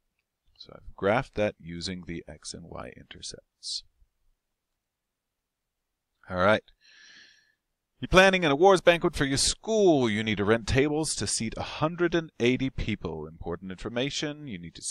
So I've graphed that using the x and y intercepts. All right. planning an awards banquet for your school. You need to rent tables to seat 180 people. Important information. You need to